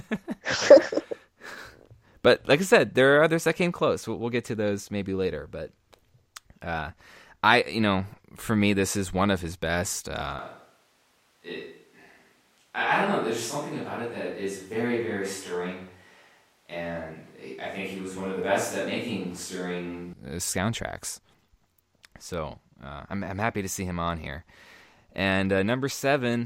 But like I said, there are others that came close. We'll, we'll get to those maybe later. But uh, I, you know, for me, this is one of his best. Uh, it, I, I don't know. There's just something about it that is very, very stirring and I think he was one of the best at making stirring uh, soundtracks. So uh, I'm, I'm, happy to see him on here. And uh, number seven